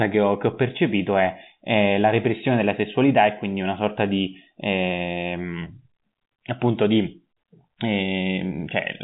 che ho, che ho percepito è, è, la repressione della sessualità e quindi una sorta di eh, appunto di eh, cioè,